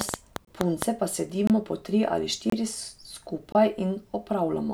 punce pa sedimo po tri ali štiri skupaj in opravljamo.